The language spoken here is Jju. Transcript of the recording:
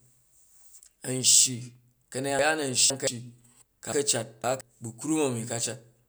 a̱n shyi, ka̱neyang ka̱yaan a̱n shyi ku a̱ ka cat bu̱ krum a̱mi ka cat